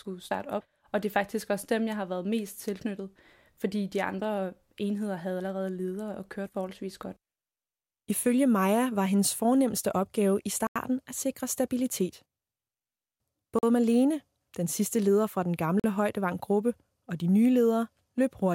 skulle starte op. Og det er faktisk også dem, jeg har været mest tilknyttet, fordi de andre enheder havde allerede ledere og kørt forholdsvis godt. Ifølge Maja var hendes fornemmeste opgave i starten at sikre stabilitet. Både Malene, den sidste leder fra den gamle højdevanggruppe, og de nye ledere løb